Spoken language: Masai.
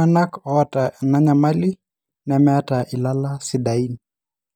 iltunganak oota eana nyamali nemeeta ilala sidain